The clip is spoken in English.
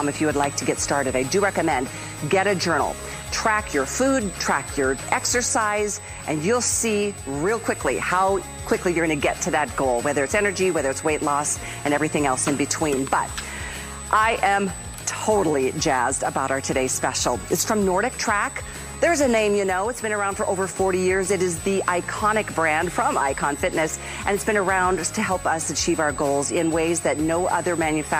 if you would like to get started. I do recommend get a journal. Track your food, track your exercise, and you'll see real quickly how quickly you're going to get to that goal, whether it's energy, whether it's weight loss, and everything else in between. But I am totally jazzed about our today's special. It's from NordicTrack. There's a name you know. It's been around for over 40 years. It is the iconic brand from Icon Fitness, and it's been around to help us achieve our goals in ways that no other manufacturer